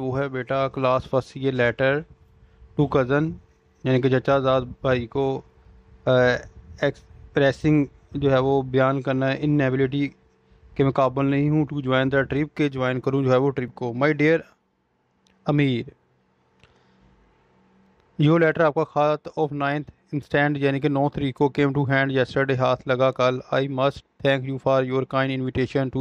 वो है बेटा क्लास फर्स्ट ये लेटर टू कज़न यानी कि जचाजाद भाई को एक्सप्रेसिंग जो है वो बयान करना है इन एबिलिटी के मैं काबल नहीं हूँ टू ज्वाइन द ट्रिप के ज्वाइन करूँ जो है वो ट्रिप को माई डियर अमीर यो लेटर आपका खात ऑफ नाइन्थ इंस्टेंट यानी कि तरीक को केम टू हैंड येस्टरडे हाथ लगा कल I must thank you for your kind invitation to